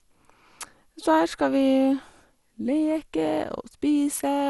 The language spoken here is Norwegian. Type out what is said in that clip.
Så her skal vi leke og spise og...